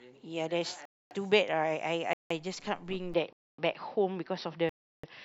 ya that's too bad right I I just can't bring that back home because of the smell